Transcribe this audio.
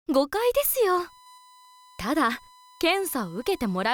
誤解ですよ。ただ、検査を受けてもらう